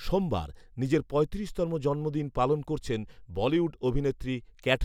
সোমবার, নিজের পঁয়ত্রিশতম জন্মদিন পালন করছেন বলিউড অভিনেত্রী ক্যাটরিনা